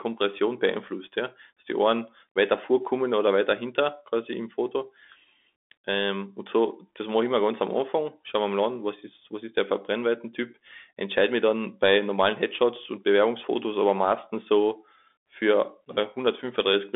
Kompression beeinflusst, ja. Dass die Ohren weiter vorkommen oder weiter hinter, quasi im Foto. Ähm, und so, das mache ich mir ganz am Anfang, Schauen wir mal an, was ist, was ist der für Brennweitentyp, entscheide mich dann bei normalen Headshots und Bewerbungsfotos, aber meistens so für äh, 135